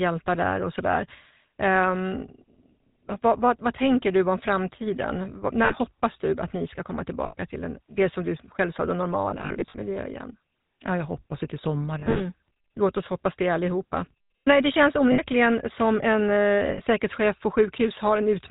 hjältar där och sådär. Um, ehm, vad, vad, vad, tänker du om framtiden? När hoppas du att ni ska komma tillbaka till en, det som du själv sa, normal arbetsmiljö igen? Ja, jag hoppas ju till sommaren. Mm. Låt oss hoppas det allihopa. Nej, det känns onekligen som en eh, säkerhetschef på sjukhus har en